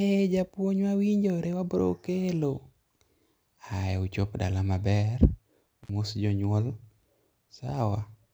E japuonj wawinjore wabro kelo aya uchop dla maber umos jonyuol sawa .